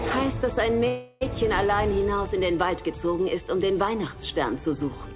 heißt, dass ein Mädchen allein hinaus in den Wald gezogen ist, um den Weihnachtsstern zu suchen.